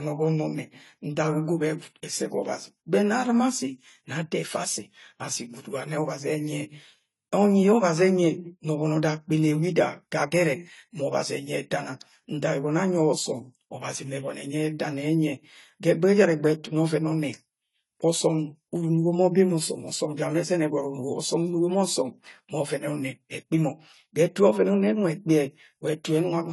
ga onnẹ, ntak ugọbẹ gwud ẹsẹ ga Obazi but nẹ ar̵ima asi, nẹ ato ẹfa asi, ashi gwud wa nẹ Ọbazi enyi ẹ. Ọnyi yẹ Ọbazi ẹnyi-ẹ, nọ bọni ada akpene wida ga gẹrẹk ma Ọbazi ẹnyi ẹta nang. Ntak ẹgọnọ yẹ anyi ọsọm, Ọbazi mẹ ebọni ẹnyi ẹ ẹta nang nẹ ẹnyi ẹ. Ga ẹgbẹghẹ ẹjara ẹgbẹghẹ tun ọvẹn ọnnẹ. Ọsọm uru unugo ma obẹ emo ọsọm. Ọsọm ja ma ẹzẹn ẹgọt unugo. Uru unugo ma ọsọm na ọvẹn ọnnẹ ẹkpi mọ. Ga ẹtu yẹ ọvẹn ọnnẹ ẹnọng ekpi yẹ wa ẹtu yẹ anọng agọmọ